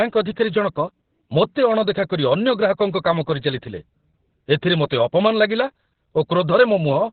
bank ଅଧିକାରୀ ଜଣକ ମୋତେ ଅଣଦେଖା କରି ଅନ୍ୟ ଗ୍ରାହକଙ୍କ କାମ କରିଚାଲିଥିଲେ, ଏଥିରେ ମୋତେ ଅପମାନ ଲାଗିଲା ଓ କ୍ରୋଧରେ ମୋ ମୁହଁ